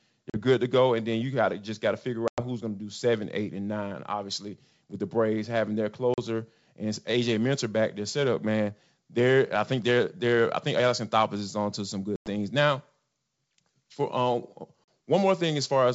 you're good to go. And then you gotta just gotta figure who's gonna do seven, eight, and nine. Obviously, with the Braves having their closer and AJ Minter back, their setup, man. They're I think they're they're I think Alex Anthopoulos is on to some good things. Now, for um one more thing as far as